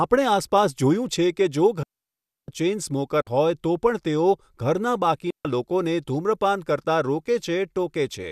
આપણે આસપાસ જોયું છે કે જો ચૅઇન સ્મૉકર હોય તો પણ તેઓ ઘરના બાકીના લોકોને ધૂમ્રપાન કરતા રોકે છે, ટોકે છે.